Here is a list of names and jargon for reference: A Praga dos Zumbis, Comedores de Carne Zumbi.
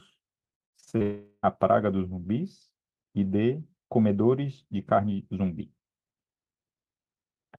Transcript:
C, A Praga dos Zumbis. E D, Comedores de Carne Zumbi.